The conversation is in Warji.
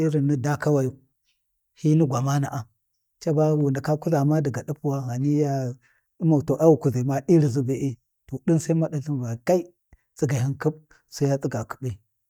irim ni daa kawayu, hin ni gwamana’a caba wundaka kuʒa ma daga ɗapuwa ghani ya U’mau to awu kuʒi ma iriʒi be’e to ɗin sai ma ɗalthin Va kai tsigyehun khib, sai ya tsiga khiɓi.